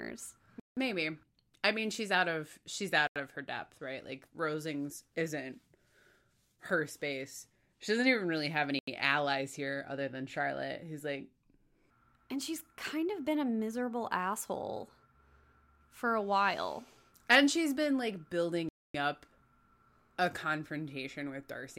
Maybe. I mean, she's out of she's out of her depth, right? Like Rosings isn't her space. She doesn't even really have any allies here other than Charlotte, who's like And she's kind of been a miserable asshole for a while. And she's been like building up a confrontation with Darcy